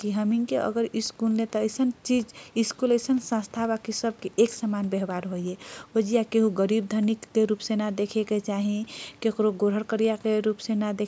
हमिनके अगर स्कूल मे स्कूल कहेबाला ऐसन चीज चाहे संस्था बा, एक समान व्यावहार होखैये ओजगाा केहु गरीब धनीकके रुपसे नदेखेके चाही । केकरो गोरहर करीया के रुपसे